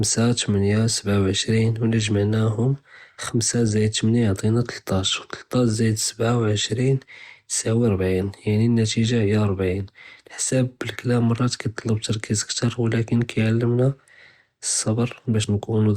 חַמְסָה, תְּמְנִיָה, סְבַעָה וְעֶשְׂרִין, לוּא גְּמַעְנָהּום חַמְסָה זַאִיד תְּמְנִיָה יְעְטִינָא טַלְטַאש וְטַלְטַאש זַאִיד סְבַעָה וְעֶשְׂרִין תְּסַאוִי רְבְעִין יַעְנִי אֶל-נְתִיגָה הִיָּה רְבְעִין. אֶל-חִסַאב בַּכְּלַאם מָרַאת קַיִטְלַב תַּרְקִיז קְתַّر וְלָקִין קַיַעְלְמְנָא אֶל-סֶבּר בַּשּׁ נְכוּנוּ